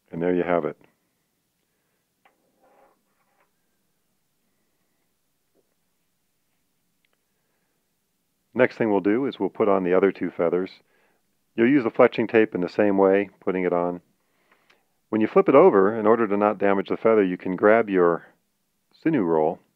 And there you have it. Next thing we'll do is we'll put on the other two feathers You'll use the fletching tape in the same way, putting it on. When you flip it over, in order to not damage the feather, you can grab your sinew roll